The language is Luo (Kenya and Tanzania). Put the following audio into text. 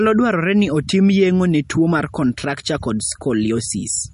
dwarore ni otim yeng'o ne tuwo mar contracture kod scoliosis.